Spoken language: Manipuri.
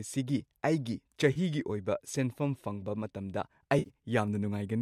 ꯄꯣꯂꯤꯁꯤꯒꯤ ꯑꯩꯒꯤ ꯆꯍꯤꯒꯤ ꯑꯣꯏꯕ ꯁꯦꯟꯐꯝ ꯐꯪꯕ ꯃꯇꯝꯗ ꯌꯥꯝꯅ ꯅꯨꯡꯉꯥꯏꯒꯅꯤ꯫